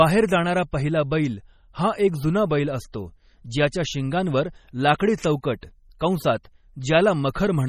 बाहेर जाणारा पहिला बैल हा एक जुना बैल असतो, ज्याच्या शिंगांवर लाकडी चौकट कंसात ज्याला मखर